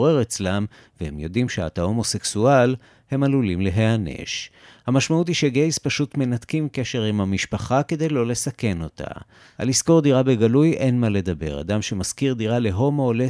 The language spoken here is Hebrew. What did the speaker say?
אצלם, והם יודעים שאתה הומוסקסואל, הם עלולים להיענש. המשמעות היא שגייס פשוט מנתקים קשר עם המשפחה כדי לא לסכן אותה. על לשכור דירה בגלוי אין מה לדבר. אדם שמשכיר דירה להומו או